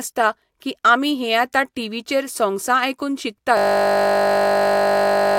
आसता की आमी हें आतां टी वीचेर सोंग्सा आयकून शिकतात,